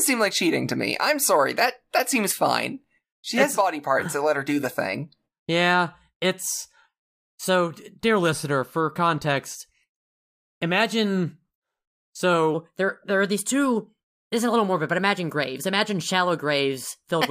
seem like cheating to me. I'm sorry that that seems fine. She has body parts that let her do the thing. Yeah, it's so, dear listener, for context, imagine so there there are these two this is a little morbid, but imagine graves. Imagine shallow graves filled